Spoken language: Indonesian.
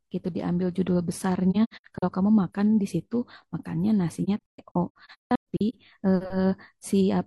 gitu diambil judul besarnya. Kalau kamu makan di situ, makannya nasinya TO. Tapi eh, si